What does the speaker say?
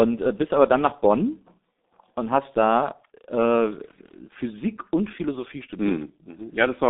Und äh, bist aber dann nach Bonn und hast da äh, Physik und Philosophie studiert. Mhm, mhm. Ja, das war